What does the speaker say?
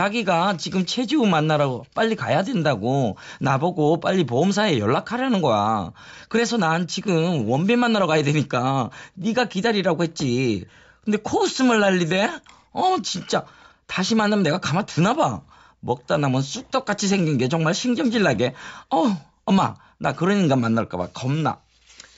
자기가 지금 최지우 만나라고 빨리 가야 된다고 나보고 빨리 보험사에 연락하려는 거야. 그래서 난 지금 원빈 만나러 가야 되니까 네가 기다리라고 했지. 근데 코웃음을 날리대? 어 진짜 다시 만나면 내가 가만 두나 봐. 먹다 남은 쑥떡같이 생긴 게 정말 신경질 나게. 어 엄마 나 그런 인간 만날까 봐 겁나.